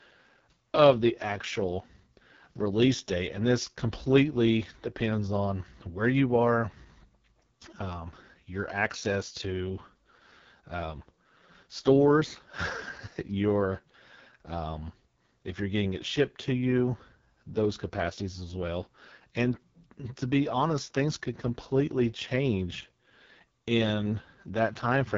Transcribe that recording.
of the actual release date, and this completely depends on where you are, um, your access to um, stores, your um, if you're getting it shipped to you, those capacities as well, and to be honest, things could completely change in that time